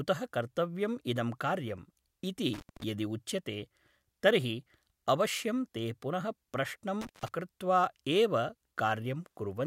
कुतः कर्तव्यम् इदं कार्यम् इति यदि उच्यते तर्हि अवश्यं ते पुनः प्रश्नम् अकृत्वा एव कार्यं कुर्वन्ति